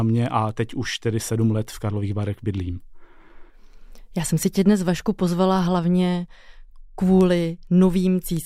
a teď už tedy sedm let v Karlových barech bydlím. Já jsem si tě dnes, Vašku, pozvala hlavně kvůli novým